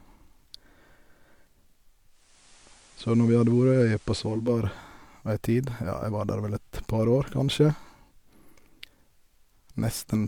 Så når vi hadde vore i på Svalbard ei tid, ja, jeg var der vel et par år, kanskje, nesten